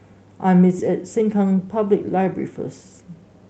I'm meeting at Sengkang Public Library first